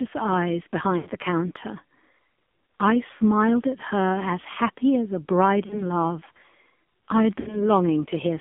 eyes behind the counter. I smiled at her as happy as a bride love. I had longing to hear